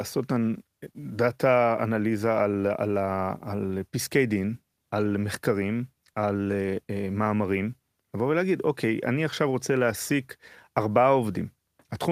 ולעשות דאטה אנליזה על, על, על פסקי דין, על מחקרים, על uh, מאמרים, לבוא ולהגיד, אוקיי, אני עכשיו רוצה להעסיק ארבעה עובדים. התחום